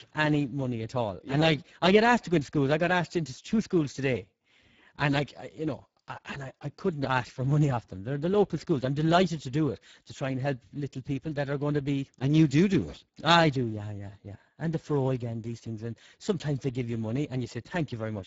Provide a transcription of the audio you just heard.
any money at all. Yeah. And like, I get asked to go into schools. I got asked into two schools today, and like, you know, and I, I couldn't ask for money off them. They're the local schools. I'm delighted to do it to try and help little people that are going to be. And you do do it. I do, yeah, yeah, yeah. And the Freud and these things. And sometimes they give you money and you say, thank you very much.